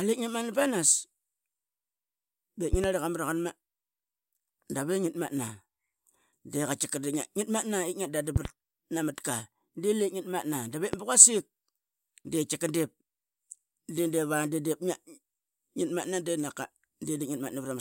lep ngitmatna banas. Be ngi narli qa maraqan ma da ve ngitmatna da. Da vep ba quasik di tkika deva di dip di dip ngitmatna pra ma